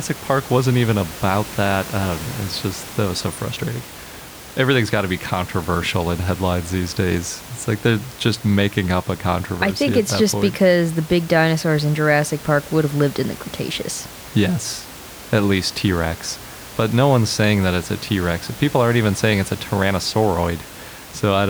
Park wasn't even about that. I don't know. It's just that was so frustrating. Everything's got to be controversial in headlines these days. It's like they're just making up a controversy. I think it's just point. because the big dinosaurs in Jurassic Park would have lived in the Cretaceous. Yes, at least T Rex. But no one's saying that it's a T Rex. People aren't even saying it's a Tyrannosauroid. So I